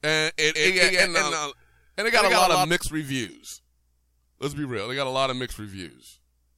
and it, it and uh, and it got a lot of mixed reviews. Let's be real; it got a lot of mixed reviews.